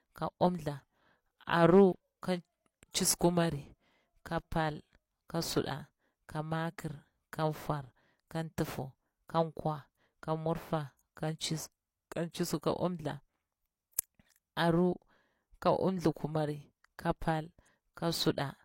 ka umtha, aru ka chisukumari, ka pal, ka suɗa, ka makir, kan fwar, kan tufu, kan kwa, ka murfa, kan cisu. kan cisu, ka umtha, aru ka umthukumari, ka pal, kasuɗa,